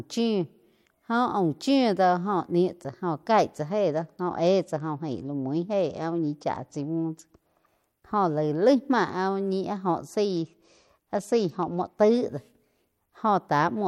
chiu joh áh aum chiu do joh niu tsá óh caig tsá éh do joh éh tsá ain la múi héh áh úh ñi chá tsaí buh tsá jóh laig, laig má áh úh ñi áh júh zaí, áh zaí óho múo taig doh. Jóh ta múo